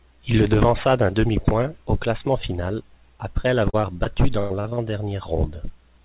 Il le devança d'un demi-point au classement final après l'avoir battu dans l'avant-dernière ronde.